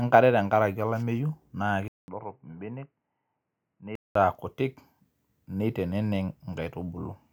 enkare te nkaraki olameyu naa keitodorop ibenek, neita kutik, neiteneneng' inkaitubulu